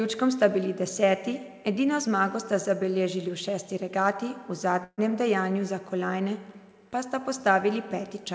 zaključkom sta bili deseti, edino zmago sta zabeležili v šesti regati, v zadnjem dejanju za kolajne pa sta postavili peti